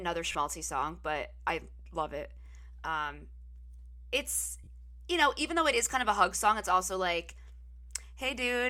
another schmaltzy song, but I love it. Um, it's you know, even though it is kind of a hug song, it's also like, hey, dude,